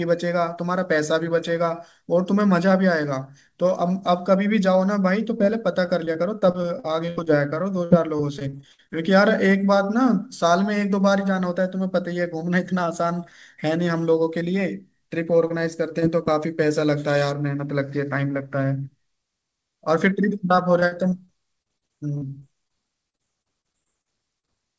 भी बचेगा तुम्हारा पैसा भी बचेगा और तुम्हें मजा भी आएगा तो अब अब कभी भी जाओ ना भाई तो पहले पता कर लिया करो तब आगे को जाया करो दो चार लोगों से क्योंकि यार एक बात ना साल में एक दो बार ही जाना होता है तुम्हें पता ही है घूमना इतना आसान है नहीं हम लोगों के लिए ट्रिप ऑर्गेनाइज करते हैं तो काफी पैसा लगता है यार मेहनत लगती है टाइम लगता है और फिर ट्रिप खराब हो जाए तो हम्म,